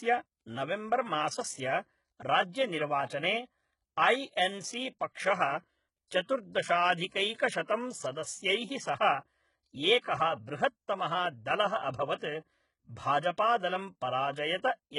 नवेम्बर्मासस्य राज्यनिर्वाचने, I N C पक्षः चतुर्दशाधिकैकशतं सदस्यैः सह एकः बृहत्तमः दलः अभवत्, भाजपादलं पराजयत